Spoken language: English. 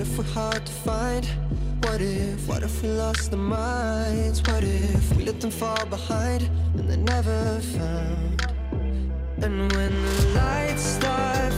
if we're hard to find? What if, what if we lost our minds? What if we let them fall behind and they're never found? And when the lights start